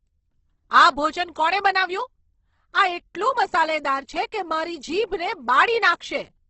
આ ભોજન કોણે બનાવ્યું? આ એટલું મસાલેદાર છે કે તે મારી જીભને બાળી નાખશે.